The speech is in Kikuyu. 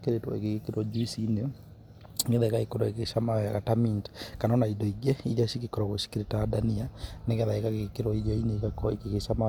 ĩgĩkoretwo ĩgĩkĩrwo juicinĩ nĩgetha ĩgagĩkorwo ĩgĩcama wega ta mint. Kana o na indo ingĩ iria cigĩkoragwo irĩ ta ndania nĩgetha ĩgagĩkĩrwo irio-inĩ igakorwo igĩcama